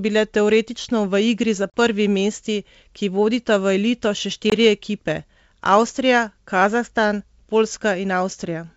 bile teoretično v igri za prvi mesti, ki vodita v elito, še štiri ekipe, Avstrija, Kazahstan, Poljska in Avstrija.